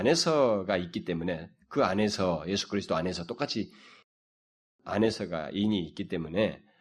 안에서가 있기 때문에 그 안에서 예수 그리스도 안에서 똑같이 안에서가 인이 있기 때문에